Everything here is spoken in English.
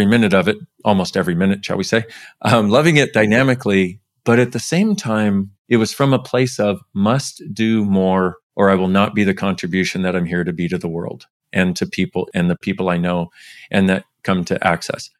minute of it, almost every minute, shall we say, um, loving it dynamically. But at the same time, it was from a place of must do more or I will not be the contribution that I'm here to be to the world and to people and the people I know and that come to access.